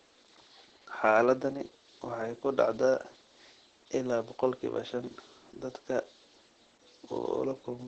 Xaaladani waxay ku dhacdaa ilaa boqolkiba shan dadka uu la kulmo